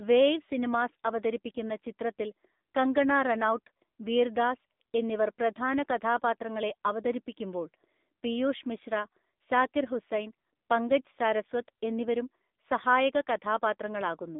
Wave cinemas അവതരിപ്പിക്കുന്ന ചിത്രത്തിൽ കങ്കണ റണൌട്ട്, വീർ ദാസ് എന്നിവർ പ്രധാന കഥാപാത്രങ്ങളെ അവതരിപ്പിക്കുമ്പോള്‍ പിയൂഷ് മിശ്ര, സാക്കിർ ഹുസൈൻ, പങ്കജ് സാരസ്വത് എന്നിവരും സഹായക കഥാപാത്രങ്ങളാകുന്നു.